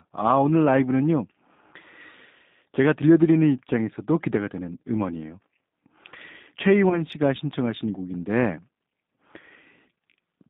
아, 오늘 라이브는요. 제가 들려드리는 입장에서도 기대가 되는 음원이에요. 최희원 씨가 신청하신 곡인데